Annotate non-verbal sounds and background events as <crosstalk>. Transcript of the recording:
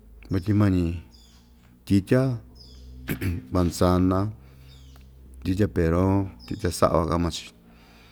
vatyi mañi tyitya <noise> manzana tyitya peroon tyitya saꞌva kaꞌan maa‑chi